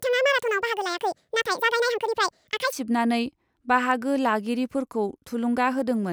बिथाङा माराथनाव बाहागो लायाखै, नाथाय जागायनाय हांखोनिफ्राय आखाय सिबनानै बाहागो लागिरिफोरखौ थुलुंगा होदोंमोन।